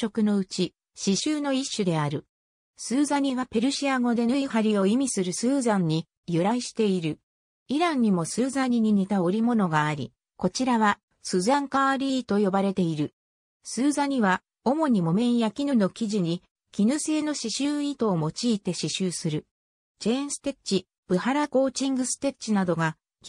色のうち、刺繍の一種である。スーザニはペルシア語で縫い針を意味するスーザンに由来している。イランにもスーザニに似た織物があり、こちらはスザンカーリーと呼ばれている。スーザニは主に木綿や絹の生地に、絹製の刺繍糸を用いて刺繍する。チェーンステッチ、ブハラコーチングステッチなどが